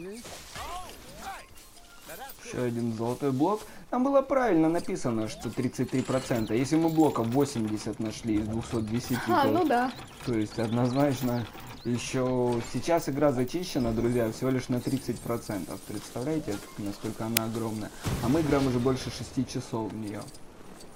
this. Oh! Еще один золотой блок. Там было правильно написано, что 33%. Если мы блоков 80 нашли из 210, а, то, ну да. то есть однозначно еще сейчас игра зачищена, друзья, всего лишь на 30%. Представляете, насколько она огромная. А мы играем уже больше 6 часов в нее.